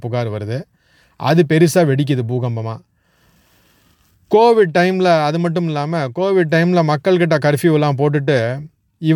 புகார் வருது அது பெருசாக வெடிக்குது பூகம்பமாக கோவிட் டைமில் அது மட்டும் இல்லாமல் கோவிட் டைமில் மக்கள்கிட்ட கர்ஃப்யூலாம் போட்டுட்டு